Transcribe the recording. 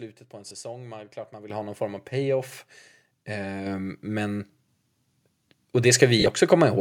slutet på en säsong, man, klart man vill ha någon form av payoff. Eh, men, och det ska vi också komma ihåg